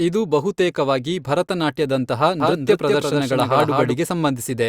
ಇದು ಬಹುತೇಕವಾಗಿ ಭರತನಾಟ್ಯದಂತಹ, ನೃತ್ಯ ಪ್ರದರ್ಶನಗಳ ಹಾಡುಗಳಿಗೆ ಸಂಬಂಧಿಸಿದೆ.